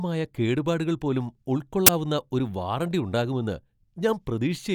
കേടുപാടുകൾ പോലും ഉൾക്കൊള്ളാവുന്ന ഒരു വാറന്റി ഉണ്ടാകുമെന്ന് ഞാൻ പ്രതീക്ഷിച്ചേയില്ല.